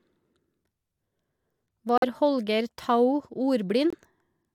Var Holger Tou ordblind?